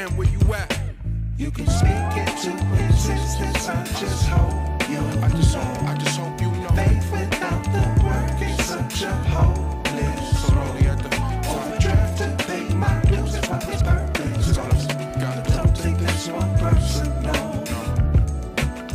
where you at? You can speak it to existence, I just hope you. I just hope, I just hope you know.